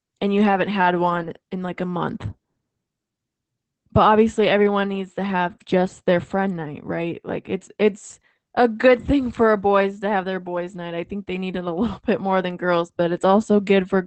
and you haven't had one in like a month but obviously everyone needs to have just their friend night, right? Like it's it's a good thing for boys to have their boys night. I think they need it a little bit more than girls, but it's also good for